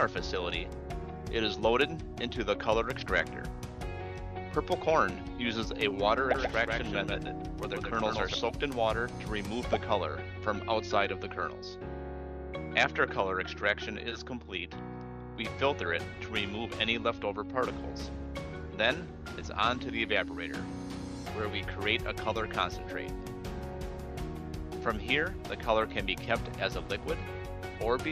our facility, it is loaded into the color extractor Purple corn uses a water extraction method where the kernels are soaked in water to remove the color from outside of the kernels. After color extraction is complete, we filter it to remove any leftover particles. Then it's on to the evaporator, where we create a color concentrate. From here, the color can be kept as a liquid or be